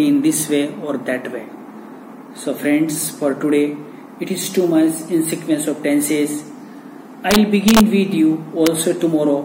in this way or that way so friends, for today it is two months in sequence of tenses. I'll begin with you also tomorrow